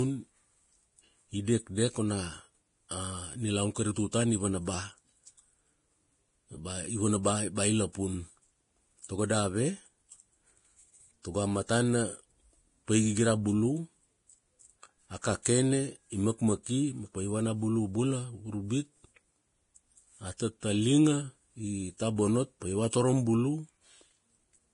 i dekdek ona a nilaun kai ra tutana i vana ba. Ba i vana ba, ba i lapun. Tago dave? Tago a matana pai gigira bulu, a kakene i makmaki, pai vana bulu bula vurbit, a talinga i tabonot pai vatorom bulu,